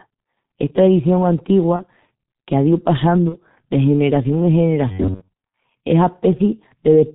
Es tradicion antigua qu'á díu passandu de generación en generación. Es aspeci de